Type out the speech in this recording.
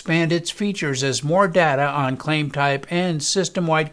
expand its features as more data on claim type and system wide